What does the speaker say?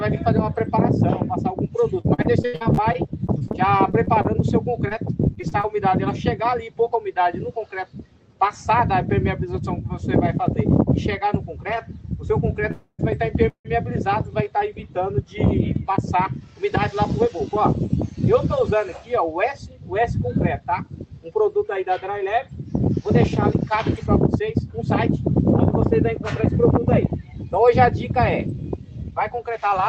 vai ter que fazer uma preparação, passar algum produto, mas aí você já vai já preparando o seu concreto, porque se a umidade ela chegar ali, pouca umidade no concreto, passar da impermeabilização que você vai fazer e chegar no concreto, o seu concreto vai estar impermeabilizado, vai estar evitando de passar umidade lá pro reboco, ó. Eu estou usando aqui, ó, o S, o S concreto, tá? Um produto aí da Dry Lab, Vou deixar linkado aqui para vocês um site onde vocês vão encontrar esse produto aí. Então hoje a dica é, vai concretar a